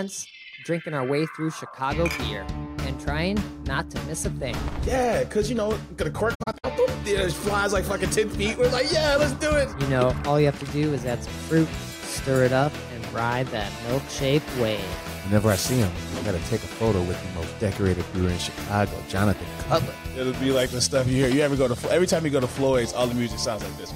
drinking our way through Chicago beer, and trying not to miss a thing. Yeah, because, you know, got a cork popped out, boom, it flies like fucking 10 feet. We're like, yeah, let's do it. You know, all you have to do is add some fruit, stir it up, and ride that milkshake wave. Whenever I see him, I gotta take a photo with the most decorated brewer in Chicago, Jonathan Cutler. It'll be like the stuff you hear. You ever go to every time you go to Floyd's, all the music sounds like this: